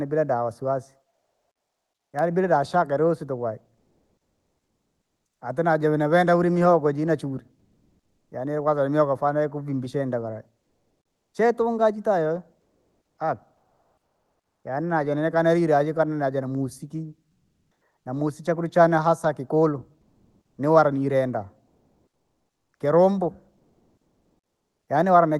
bila dawasiwasi. Yaani bila damashaka yosi tuku aye, ati najivenavenda urya imihogo jina chuuri, yaani kwanza imihogi fwana ukuvimbisha indagala. Chetungajitayao, aka yaani naja nekananilile ajikana naja namusiki, namusicha chakula chana hasa kikulu. Niwale ni ilenda, kilumbu, yaani ware ni